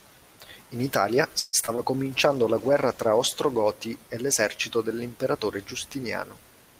In Italia stava cominciando la guerra tra gli Ostrogoti e l'esercito dell'imperatore Giustiniano.